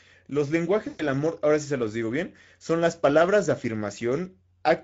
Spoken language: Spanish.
los lenguajes del amor, ahora sí se los digo bien, son las palabras de afirmación, actos